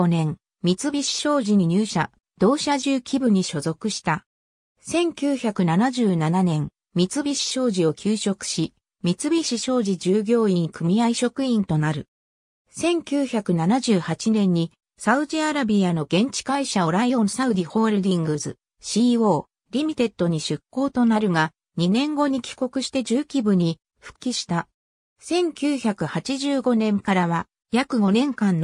年、三菱商事に入社、同社重機部に所属した。1977年、三菱商事を休職し、三菱商事従業員組合職員となる。1978年に、サウジアラビアの現地会社オライオンサウディホールディングズ CO リミテッドに出向となるが、2年後に帰国して重機部に復帰した。1985年からは約5年間